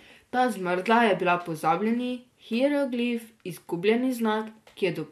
Ta zmrda je bila pozabljeni hieroglif, izgubljeni znak, ki je